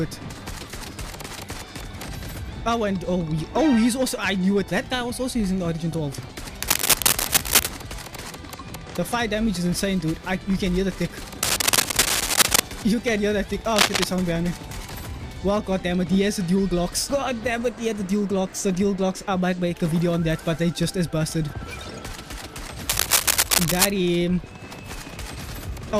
Oh, and oh, he, oh, he's also. I knew it. That guy was also using the Origin 12. The fire damage is insane, dude. I, you can hear the tick. You can hear that tick. Oh shit, there's someone behind me. Well, god damn it, he has a dual Glocks. God damn it, he had the dual Glocks. The dual Glocks, I might make a video on that, but they just as busted. Got him. Oh,